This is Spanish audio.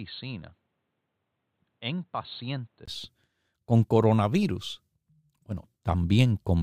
medicina en pacientes con coronavirus también